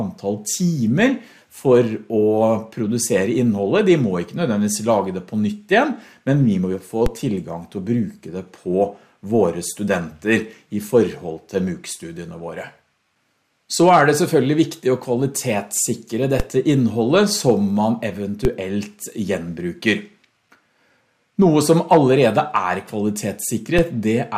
antall timer for å produsere innholdet. De må ikke nødvendigvis lage det på nytt igjen, men vi må jo få tilgang til å bruke det på våre studenter i forhold til MOOC-studiene våre. Så er det selvfølgelig viktig å kvalitetssikre dette innholdet som man eventuelt gjenbruker. Noe som allerede er kvalitetssikret, det